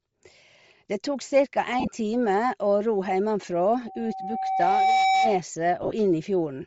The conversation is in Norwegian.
Det tok cirka en time å ro heimefra, ut bukta, rundt neset og inn i fjorden.